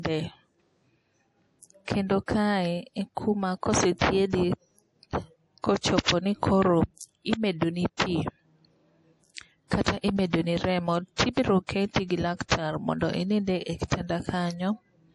Kendo kae ekuma kosethiedhi kochopo ni koro imedo ni pi kata imedoni remo tibiro keti gi laktar mondo inind e kitanda kanyo